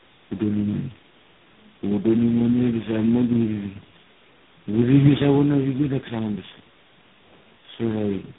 hudon imone, hudon imone da samak dau hurivi hurivi savona avichei da kis angabas sotavik.